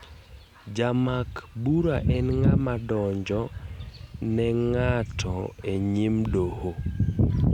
Jamak bura en ngama donjo en ng'ato e nyim doho.